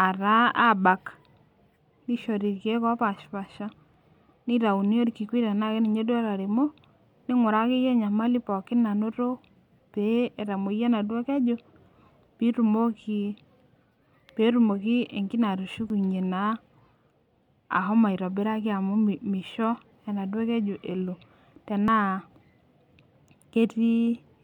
ataa abak nishori irkeek opashipasha nitauni orkikwei tena keninye duo otaremo ning'uraa akeyie enyamali pookin nanoto pee etamoyia enaduo keju piitumoki petumoki enkine atushukunyie naa ahomo aitobiraki amu misho enaduo keju elo tenaa ketii